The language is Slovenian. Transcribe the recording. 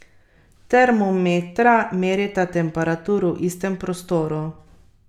Termometra merita temperaturo v istem prostoru.